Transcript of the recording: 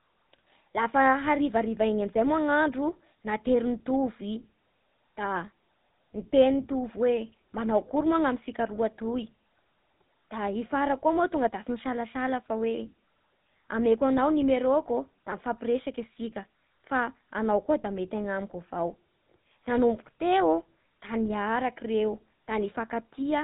Laha harivariva iny amin'izay moa ny andro naterin'i Tovo i. Da niteny Tovo hoe manao akory moa ny amintsikaroa toy? Da i Fara koa moa zany tonga de tsy nisalasala fa hoe: ameko anao nimeroko ô. Da mifampiresaky antsika fa anao koa da mety amiko avao. Nanomboky teo sa niaraky izy reo da nifankatia